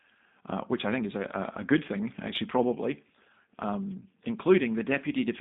uh, which I think is a, a good thing, actually, probably um, including the deputy